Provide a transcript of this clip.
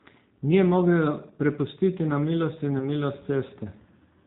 Ni je mogel prepustiti na milost in nemilost ceste.